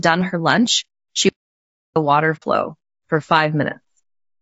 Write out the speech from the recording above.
done her lunch, she the water flow for five minutes,